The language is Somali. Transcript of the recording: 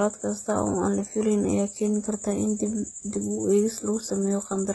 kasta oo aan la filayn ayaa keeni karta in dib u eegis lagu sameeyo